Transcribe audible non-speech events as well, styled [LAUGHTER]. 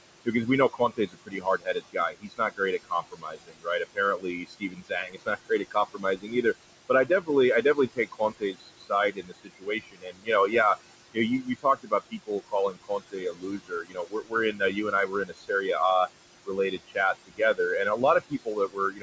because we know Conte is a pretty hard headed guy. He's not great at compromising, right? Apparently, Steven Zhang is [LAUGHS] not great at compromising either. But I definitely, I definitely take Conte's side in the situation. And you know, yeah, you know, you, you talked about people calling Conte a loser. You know, we're we're in uh, you and I were in a Serie A related chat together. And a lot of people that were, you